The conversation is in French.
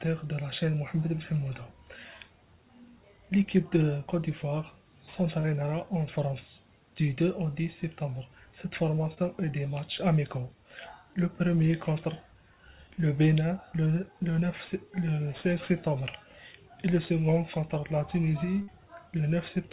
de la chaîne Mohamed Mouda L'équipe de Côte d'Ivoire s'entraînera en France du 2 au 10 septembre. Cette formation est des matchs amicaux. Le premier contre le Bénin le, le 5 septembre et le second contre la Tunisie le 9 septembre.